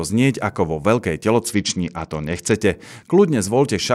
znieť ako vo veľkej telocvični a to nechcete. Kľudne zvolte